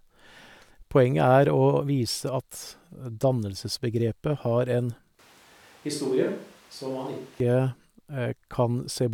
Poenget er å vise at dannelsesbegrepet har en historie, så man ikke kan se